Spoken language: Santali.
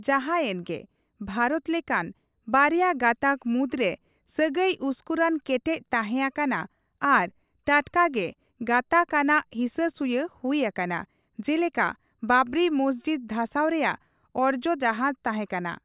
ᱡᱟᱦᱟᱸᱭᱮᱱᱜᱮ, ᱵᱷᱟᱨᱚᱛ ᱞᱮᱠᱟᱱ, ᱵᱟᱨᱭᱟ ᱜᱟᱛᱟᱜ ᱢᱩᱫᱽᱨᱮ ᱥᱟᱹᱜᱟᱹᱭ ᱩᱥᱠᱩᱨᱟᱱ ᱠᱮᱴᱮᱡ ᱛᱟᱦᱮᱸ ᱟᱠᱟᱱᱟ ᱟᱨ ᱴᱟᱴᱠᱟ ᱜᱮ ᱜᱟᱛᱟᱠ ᱟᱱᱟᱜ ᱦᱤᱥᱟᱹᱥᱩᱭᱟᱹ ᱦᱩᱭ ᱟᱠᱟᱱᱟ, ᱡᱮᱞᱮᱠᱟ ᱵᱟᱵᱽᱨᱤ ᱢᱚᱥᱡᱤᱫ ᱫᱷᱟᱥᱟᱣ ᱨᱮᱭᱟᱜ ᱚᱨᱡᱚ ᱡᱟᱦᱟᱸ ᱛᱟᱦᱮᱸᱠᱟᱱᱟ ᱾